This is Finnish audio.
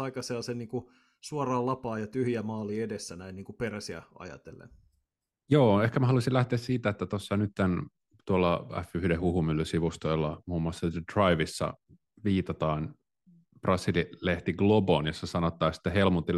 aika sellaisen niin kuin suoraan lapaa ja tyhjä maali edessä näin niin kuin ajatellen. Joo, ehkä mä haluaisin lähteä siitä, että tuossa nyt tämän, tuolla F1 huhumyllysivustoilla muun muassa The Driveissa viitataan Brasililehti Globoon, jossa sanotaan, että Helmutille